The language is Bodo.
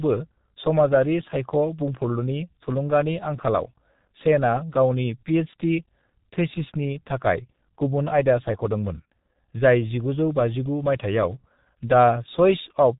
समाजारि सायख' बुंफुरलुनि थुलुंगानि आंखालाव , सेनआ गावनि पिएचडि थीसिसनि थाखाय गुबुन आयदा सायख'दोंमोन, जाय 1959 माइथायाव द चइस अफ